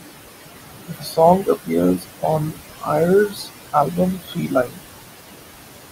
The song appears on Eyre's album "Feline".